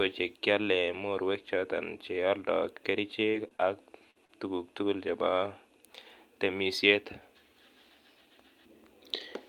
kojekyole en morweek choton cheoldoo kerjeeg ii AK tukuk tukul cheboo temisiet